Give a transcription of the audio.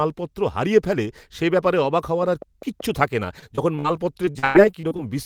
মালপত্র হারিয়ে ফেলে সে ব্যাপারে অবাক হওয়ার আর কিচ্ছু থাকে না যখন মালপত্রের জায়গায় কীরকম